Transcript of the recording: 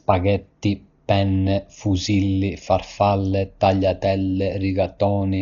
lloje makaronash, si spaghetti, penne, fusilli, farfalle, tagliatelle, rigatoni,